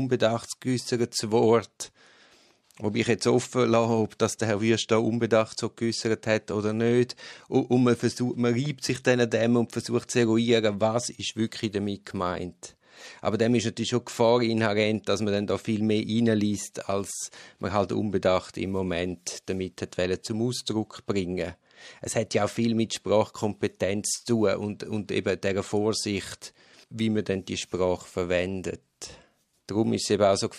unbedachtes geäußertes Wort ob ich jetzt offen lasse, ob das der Herr Wüst da unbedacht so geäussert hat oder nicht. Und, man, versucht, man reibt sich dann dem und versucht zu eruieren, was ist wirklich damit gemeint. Aber dem ist natürlich schon Gefahr inhärent, dass man dann da viel mehr reinliest, als man halt unbedacht im Moment damit hat wollen, zum Ausdruck bringen Es hat ja auch viel mit Sprachkompetenz zu tun und, und eben der Vorsicht, wie man dann die Sprache verwendet. Darum ist es eben auch so